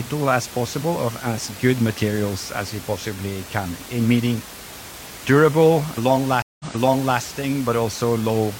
little as possible of as good materials as you possibly can, in meaning durable, long lasting, but also low